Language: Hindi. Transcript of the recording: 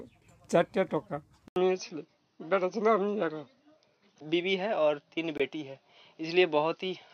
चार টাকা মেয়ে ছিল বেটা ছিল আমি একা बीवी है और तीन बेटी है इसलिए बहुत ही